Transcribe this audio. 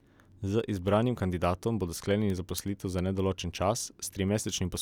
Z izbranim kandidatom bodo sklenili zaposlitev za nedoločen čas s trimesečnim